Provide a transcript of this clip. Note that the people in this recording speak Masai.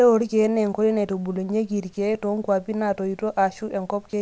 oorkiek naa ekoitoi naitubulunyieki irkiek toonkwapi naatoito eshuu enkop